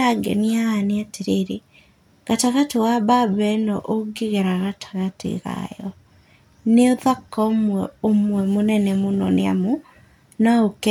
kĩrangenia haha nĩatĩ, gatagatĩ wa mbamba ĩno ũngĩgera gatagatĩ kayo, nĩũthaka ũmwe, ũmwe mũnene mũno nĩamu, noũkene,